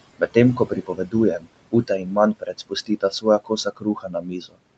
Medtem ko pripovedujem, Ute in Manfred spustita svoja kosa kruha na mizo.